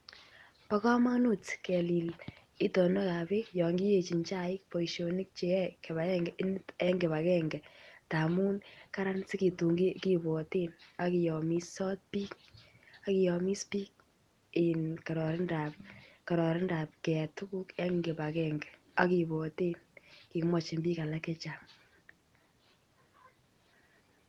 Bo komonut kelil itonwek ab bik boisionik Che yoe yon kiyechin chaik en kibagenge amun kararan si tun kibwoten ak kiyomisot bik ak kiyomis bik en kararindap keyai tuguk en kibagenge ak kibwoten kemwochin bik alak Che Chang